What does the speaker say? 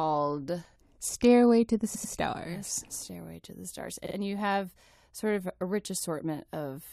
called Stairway to the Stars. Yes, Stairway to the Stars, and you have sort of a rich assortment of